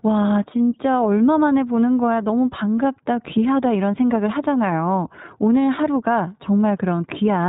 와, 진짜 얼마 만에 보는 거야. 너무 반갑다, 귀하다 이런 생각을 하잖아요. 오늘 하루가 정말 그런 귀한